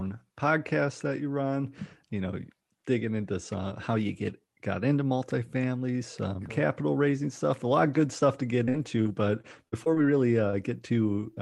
own podcast that you run. You know, digging into some, how you get got into multifamily, some cool. capital raising stuff, a lot of good stuff to get into. But before we really uh, get to